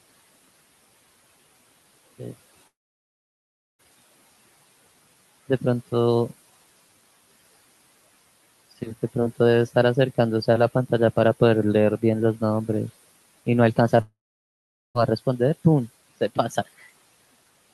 Sí. De pronto... Sí, de pronto debe estar acercándose a la pantalla para poder leer bien los nombres. Y no alcanza a va a responder, ¡pum! Se pasa.